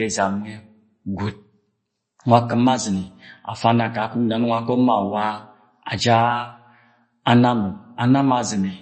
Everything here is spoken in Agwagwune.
ẹzam nwẹ gwud, nungo akɨm mọ azɨne afa ana kakung ne anung agọm mọ awa aja ana, mọ ana mọ azɨnẹ